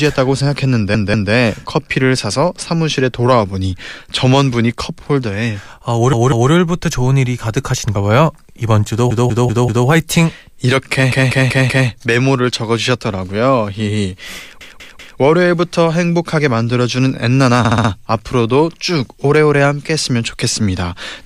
유지했다고 생각했는데 커피를 사서 사무실에 돌아와 보니 점원분이 컵홀더에 아, 월요일부터 좋은 일이 가득하신가 봐요. 이번 주도 화이팅! 이렇게 메모를 적어주셨더라고요. 히히. 월요일부터 행복하게 만들어주는 엔나나 앞으로도 쭉 오래오래 함께 했으면 좋겠습니다.